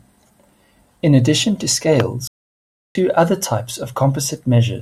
In addition to scales, two other types of composite measures.